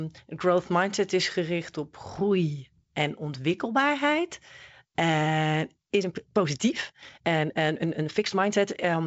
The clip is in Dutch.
ehm, growth mindset is gericht op groei en ontwikkelbaarheid. En is een positief. En, en een, een fixed mindset, ehm,